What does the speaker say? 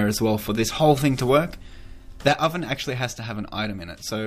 as well for this whole thing to work. That oven actually has to have an item in it, so